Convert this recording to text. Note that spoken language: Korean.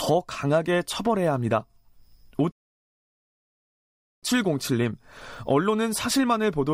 더 강하게 처벌해야 합니다. 5707님, 언론은 사실만을 보도해야